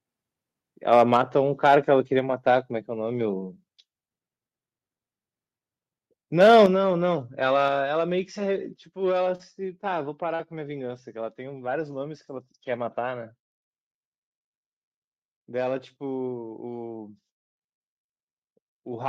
Ela mata um cara que ela queria matar. Como é que é o nome? O... Não, não, não. Ela, ela meio que se. arre- Tipo, ela se. Tá, vou parar com minha vingança. Que ela tem vários nomes que ela quer matar, né? Dela, tipo, o O